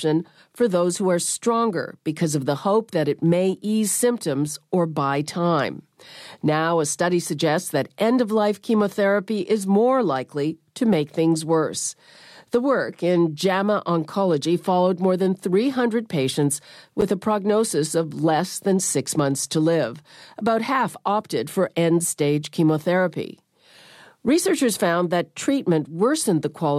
for those who are stronger because of the hope that it may ease symptoms or buy time. Now, a study suggests that end of life chemotherapy is more likely to make things worse. The work in JAMA Oncology followed more than 300 patients with a prognosis of less than six months to live. About half opted for end stage chemotherapy. Researchers found that treatment worsened the quality